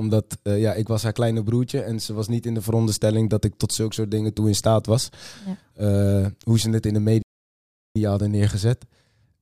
omdat ja, ik was haar kleine broertje en ze was niet in de veronderstelling dat ik tot zulke soort dingen toe in staat was. Ja. hoe ze het in de media hadden neergezet.